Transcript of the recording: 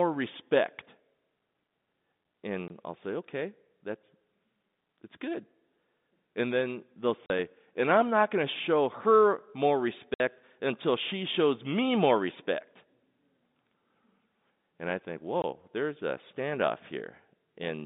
respect. And I'll say, Okay, that's, that's good. And then they'll say, and I'm not going to show her more respect until she shows me more respect. And I think, whoa, there's a standoff here, and